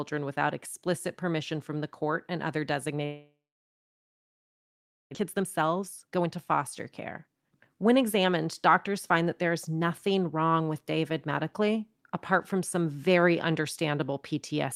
children without explicit permission from the court and other designated kids themselves go into foster care. When examined, doctors find that there's nothing wrong with David medically, apart from some very understandable PTSD.